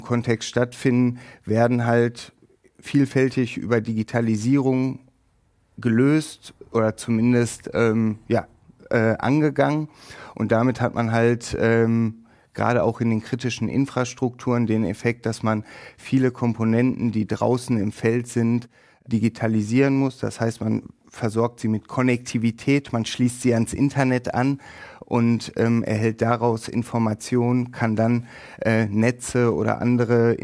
Kontext stattfinden, werden halt vielfältig über Digitalisierung gelöst oder zumindest ähm, ja, äh, angegangen. Und damit hat man halt ähm, gerade auch in den kritischen Infrastrukturen den Effekt, dass man viele Komponenten, die draußen im Feld sind, digitalisieren muss. Das heißt, man versorgt sie mit Konnektivität, man schließt sie ans Internet an und ähm, erhält daraus Informationen, kann dann äh, Netze oder andere